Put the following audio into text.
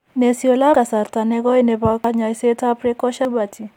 Ne syoolap kasarta ne koii ne po kanyoisietap precocious puberty?